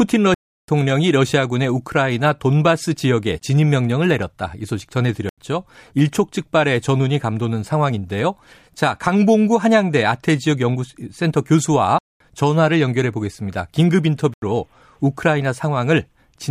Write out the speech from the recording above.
푸틴 러시아 대통령이 러시아군의 우크라이나 돈바스 지역에 진입 명령을 내렸다. 이 소식 전해드렸죠. 일촉즉발의 전운이 감도는 상황인데요. 자, 강봉구 한양대 아태 지역 연구센터 교수와 전화를 연결해 보겠습니다. 긴급 인터뷰로 우크라이나 상황을